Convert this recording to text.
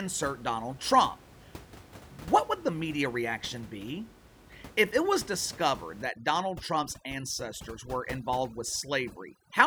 insert Donald Trump. What would the media reaction be? If it was discovered that Donald Trump's ancestors were involved with slavery, how